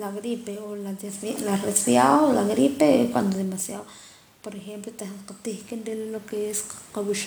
gripe o la resfriado o gripe re' cuando demasiado por ejemplo tah mood tihqa lo que es